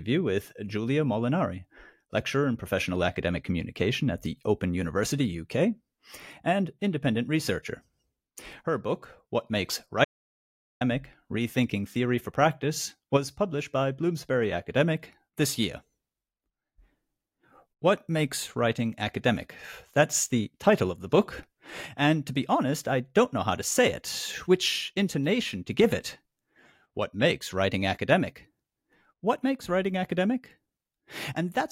interview with Julia Molinari, lecturer in professional academic communication at the Open University UK and independent researcher. Her book, What Makes Writing Academic Rethinking Theory for Practice, was published by Bloomsbury Academic this year. What Makes Writing Academic? That's the title of the book. And to be honest, I don't know how to say it, which intonation to give it. What makes writing academic? What makes writing academic? And that's